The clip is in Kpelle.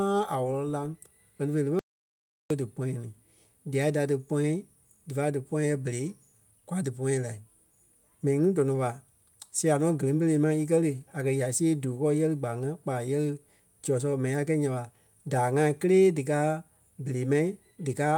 a wɔ́lɔ laŋ. Kpɛ́ni fêi le mɛni dí pɔ̃yɛ ni. Dîa da dí pɔ̃yɛ dífa dí pɔ̃yɛ yɛ berei kwa dí pɔ̃yɛ la. M̀ɛnii ŋi tɔnɔ ɓa sia nɔ géleŋ pere ma e kɛ lí a kɛ̀ ya siɣei Dukɔ yɛ lí Gbarnga kpaa yɛ lí Zorzor mɛni a kɛi nya ɓa daai ŋai kélee díkaa berei ma díkaa